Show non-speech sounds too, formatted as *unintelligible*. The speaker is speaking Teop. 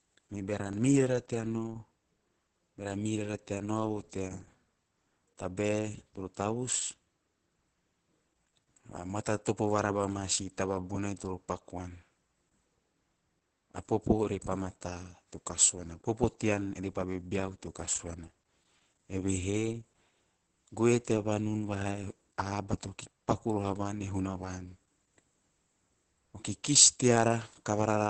me beara mei rara tea nao - beara mei rara rea nao vo tea tabae toro tavus va matatopo varaba ama si taba bonai toro paku an a popo ore pa mata teo kasuana a popo tean eve pa bebeahu teo kasuana evehe gue vanum vaha e *unintelligible* a aba to paku roho a van e hunavan